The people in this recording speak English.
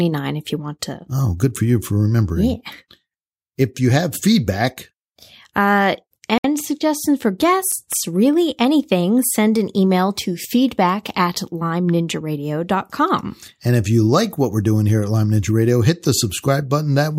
if you want to. Oh, good for you for remembering. Yeah. If you have feedback, uh, and suggestions for guests, really anything, send an email to feedback at lymeninjaradio.com. And if you like what we're doing here at Lyme Ninja Radio, hit the subscribe button. That